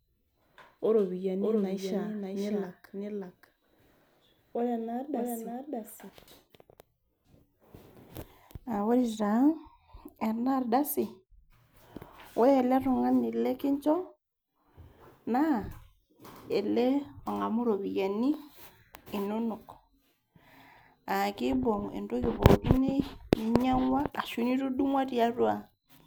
oropiyiani naifaa nilak. Ore enardasi, ah ore taa enardasi, ore ele tung'ani likincho, naa, ele ong'amu ropiyiani, inonok. Akibung' entoki pookin ninyang'ua ashu nitudumua tiatua